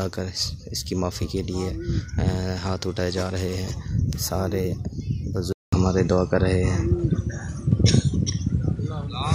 कर इसकी माफ़ी के लिए हाथ उठाए जा रहे हैं सारे बुज़ुर्ग हमारे दुआ कर रहे हैं